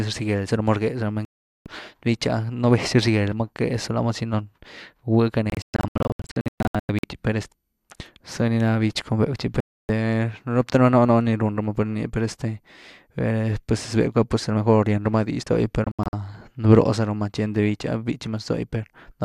rzigel za ramá rgéez ramá, bich ah nú vez zy rzygél rama rgéez ramá zy nó bgëh canne ni namá loh zy ny ná ra bich, per este, zy ny ná ra bich cun becw’ chi per este rop rop te r ama un ni run rama per ni per este pues becw’ ah a lo mejor rieny ru ra nii dix stogy per numá broh za rumá einty bich’ ah býtxy má stogy per tal